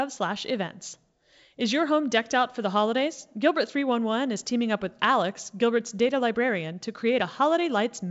gilbertaz.gov/events. Is your home decked out for the holidays? Gilbert 311 is teaming up with Alex, Gilbert's data librarian, to create a holiday lights